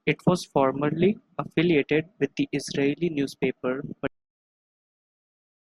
It was formerly affiliated with the Israeli newspaper, but